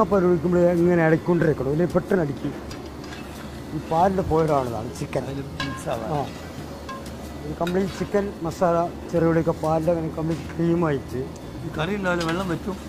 തേങ്ങാപ്പാൽ ഒഴിക്കുമ്പോൾ ഇങ്ങനെ ഇടക്കൊണ്ടിരിക്കണം ഇല്ലെങ്കിൽ പെട്ടെന്ന് അടിക്കും ഈ പാലിൻ്റെ പോയിടാണതാണ് ചിക്കൻ ആ കംപ്ലീറ്റ് ചിക്കൻ മസാല ചെറുകളിയൊക്കെ പാലിൻ്റെ അങ്ങനെ കംപ്ലീറ്റ് ക്രീമായിട്ട് കറി ഉണ്ടാവില്ല വെള്ളം പറ്റും